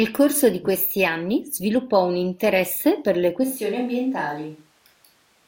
corso di questi anni, sviluppò un interesse per le questioni ambientali.